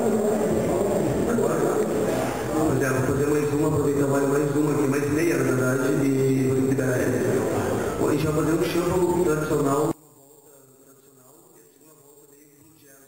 Agora já. É, vou fazer mais uma, para aproveitar mais, mais uma aqui, mais meia na verdade, e vou entregar ela. E já fazer um shuffle tradicional, uma volta tradicional, e a segunda volta veio blue jazz